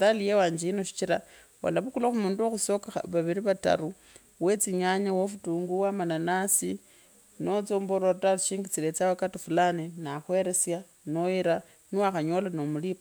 yewanje yino shichra ulavukalakhu mundu wa khusoko vauri vatani we tsi nyenya wofutunguru wa mananasi. noo otsye ombere ori tsishirinji tsretsanga wakati fulani naa khweresia noo era niwakhonyola no mlipe